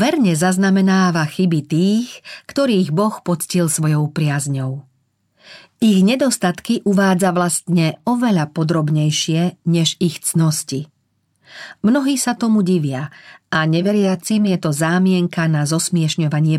verne zaznamenáva chyby tých, ktorých Boh poctil svojou priazňou. Ich nedostatky uvádza vlastne oveľa podrobnejšie než ich cnosti. Mnohí sa tomu divia a neveriacim je to zámienka na zosmiešňovanie